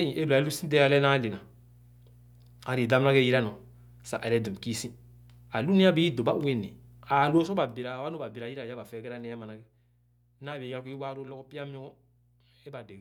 é lõ ã dẽẽ si alè nãã lẽna ali i dàp na ghe yira nɔɔ sah ẽrẽ dum kûsi. Ãlu nẽẽ abẽẽ meh dõba ue ne, ãã lõõ sor ba bira wa nu ba bira yira ya ba tẽgàrà nee ãmã na ghe, nãã bẽẽ yiga kɔ i wãã loo logo pya muogɔn é ba lègara